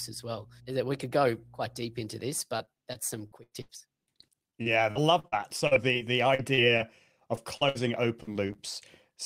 as well. Is That we could go quite deep into this, but that's some quick tips. Yeah, I love that. So the the idea of closing open loops.